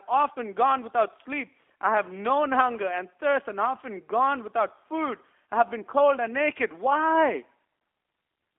often gone without sleep. I have known hunger and thirst and often gone without food. I have been cold and naked. Why?